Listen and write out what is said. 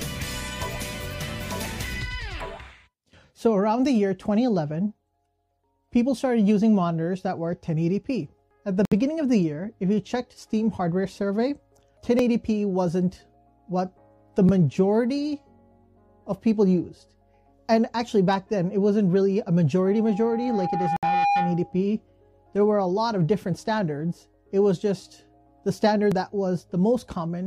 So around the year 2011, people started using monitors that were 1080p. At the beginning of the year, if you checked Steam hardware survey, 1080p wasn't what the majority of people used. And actually, back then, it wasn't really a majority majority like it is now with 1080p. There were a lot of different standards. It was just the standard that was the most common